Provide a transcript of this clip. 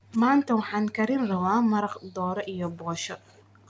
maanta waxaan kari rawaa maraaq doroo iyo boshaa.